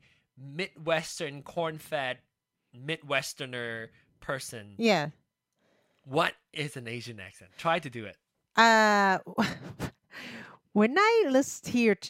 Midwestern corn fed Midwesterner person. Yeah. What is an Asian accent? Try to do it. Uh when I list hear